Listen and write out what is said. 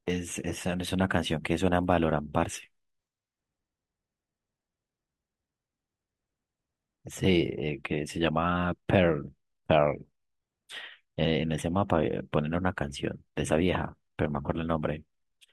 es, es, es una canción que suena en Valorant, parce. Sí, eh, que se llama Pearl. Pearl. Eh, en ese mapa eh, ponen una canción de esa vieja, pero no me acuerdo el nombre.